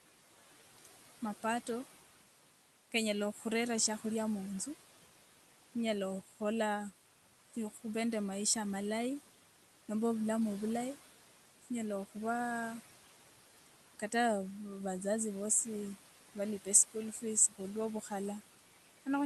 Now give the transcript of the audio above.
mapato kenyala khulela shiakhulia munzu, kanyala khukhola khube nde maisha malayi nomba bulamu bulayi finyala khubaa kata bazazi bosi balipe school fees khulwo bukhala. ano